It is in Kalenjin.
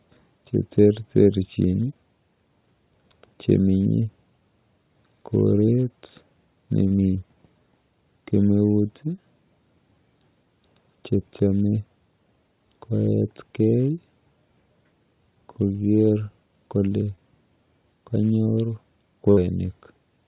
cheterterchin cheminkoret nemi kemeut chetyeme koyet gei Koger Kole kanyor kwenik